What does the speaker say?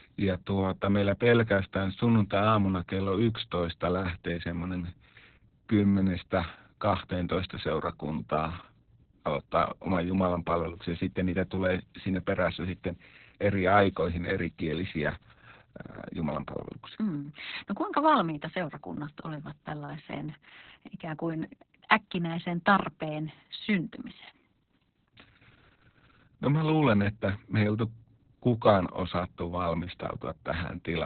Ja tuota, meillä pelkästään sunnuntai-aamuna kello 11 lähtee semmoinen 10-12 seurakuntaa aloittaa oman Jumalan palveluksen. Sitten niitä tulee siinä perässä sitten eri aikoihin erikielisiä Jumalan palveluksia. Mm. No kuinka valmiita seurakunnat olivat tällaiseen ikään kuin äkkinäisen tarpeen syntymiseen? No mä luulen, että meiltä kukaan osattu valmistautua tähän